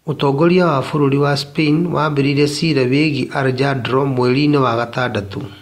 Ũtongoria wa bũrũri wa Spain wambĩrĩirie ciira wĩgiĩ Alejandro mweri-inĩ wetandatũ